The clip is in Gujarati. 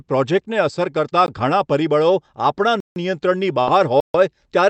પ્રોજેક્ટને અસર કરતા ઘણા પરિબળો આપણા નિયંત્રણની બહાર હોય ત્યારે